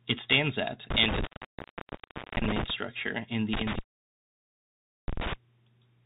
It stands at structure in the